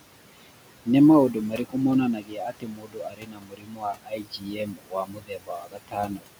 Nĩ maũndũ marĩkũ monanagia atĩ mũndũ arĩ na mũrimũ wa IgM wa mũthemba wa gatano?